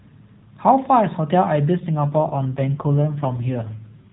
how far is Hotel Ibis Singapore On Bencoolen from here